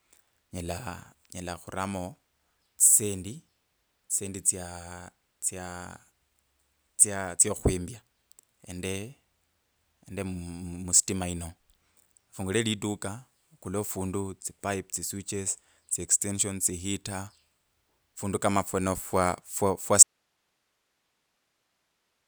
nyela nyala khuruma tsisendi. Tsisendi tsya tsya tsya khwimbya ende ende mm mustima ino fungule liduka akule fundu tsipipe, tsiswitches, tsiextensions, tsiheater, fundu kama ofwenofu fwa fwa tsisendi